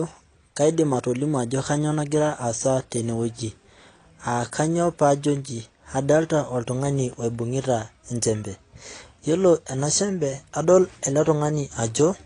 kaidim atolimu ajo kainyoo nagira aasa teneweji ,aa kainyoo pee ajo inji ,adolita oltungani oibungita enchembe ,ore ena shembe adol eletungani ajo